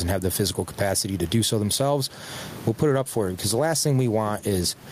have the physical capacity to do so themselves, we'll put it up for you because the last thing we want is